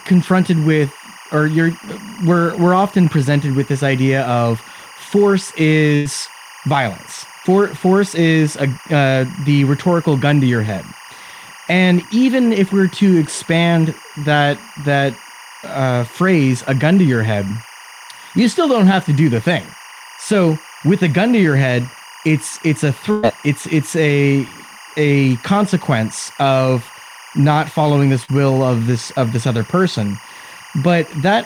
confronted with or you're we're we're often presented with this idea of force is violence for, force is a, uh, the rhetorical gun to your head. And even if we are to expand that that uh, phrase, a gun to your head, you still don't have to do the thing. So with a gun to your head, it's it's a threat. It's it's a a consequence of not following this will of this of this other person. But that